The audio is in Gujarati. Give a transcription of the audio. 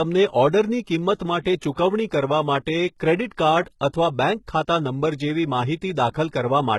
તમને ઑર્ડરની કિંમત માટે ચૂકવણી કરવા માટે ક્રેડિટ કાર્ડ અથવા બેંક ખાતા નંબર જેવી માહિતી દાખલ કરવા